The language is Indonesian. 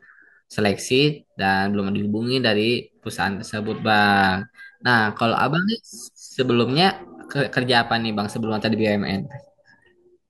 seleksi dan belum dihubungi dari perusahaan tersebut, Bang. Nah, kalau Abang nih sebelumnya ke- kerja apa nih, Bang, sebelum tadi BUMN?